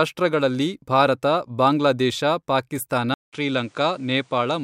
ರಾಷ್ಟ್ರಗಳಲ್ಲಿ ಭಾರತ, ಬಾಂಗ್ಲಾದೇಶ, ಪಾಕಿಸ್ತಾನ, ಶ್ರೀಲಂಕಾ, ನೇಪಾಳ